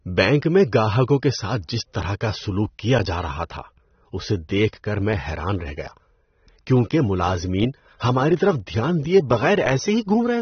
bank میں گاہکوں کے ساتھ جس طرح کا سلوک کیا جا رہا تھا اس دیکھ کر میں حیران رہ گیا کیونکہ ملازمین ہماری طرف دھیان دیے بغیر ایسے ہی گھوم رہے